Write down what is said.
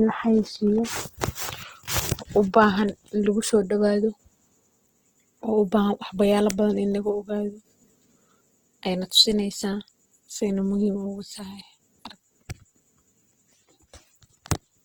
lagu sodawadho oo ubahan in wax badan laga ogadho sas ayey muhiim ogu tahay.